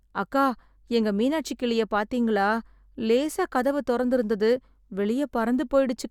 அக்கா, எங்க மீனாட்சி கிளிய பாத்தீங்களா? லேசா கதவு தொறந்து இருந்தது, வெளியே பறந்து போய்டுச்சுக்கா.